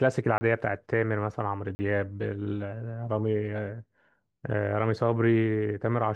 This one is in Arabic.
الكلاسيك العاديه بتاعت تامر مثلا عمرو دياب ال- رامي آه، آه، رامي صبري تامر